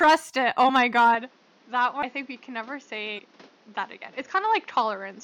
Trust it. Oh my God. That one, I think we can never say that again. It's kind of like tolerance,